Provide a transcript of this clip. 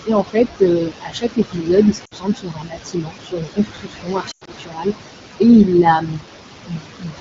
Et en fait, euh, à chaque épisode, il se concentre sur un bâtiment, sur une construction architecturale, et il, il,